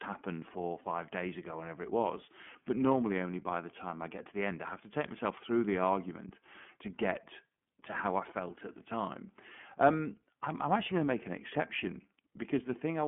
happened four or five days ago, whenever it was. But normally, only by the time I get to the end, I have to take myself through the argument to get to how I felt at the time. Um, I'm, I'm actually going to make an exception because the thing I